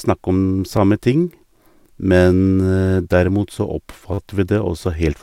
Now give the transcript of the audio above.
snakke om samme ting, men derimot så oppfatter vi det også helt